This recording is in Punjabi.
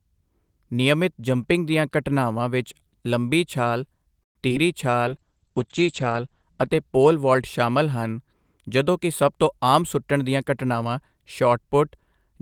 ਨਿਯਮਤ ਜੰਪਿੰਗ ਦੀਆਂ ਘਟਨਾਵਾਂ ਵਿੱਚ ਲੰਬੀ ਛਾਲ, ਤੀਹਰੀ ਛਾਲ, ਉੱਚੀ ਛਾਲ ਅਤੇ ਪੋਲ ਵਾਲਟ ਸ਼ਾਮਲ ਹਨ, ਜਦੋਂ ਕਿ ਸਭ ਤੋਂ ਆਮ ਸੁੱਟਣ ਦੀਆਂ ਘਟਨਾਵਾਂ ਸ਼ਾਟ ਪੁਟ,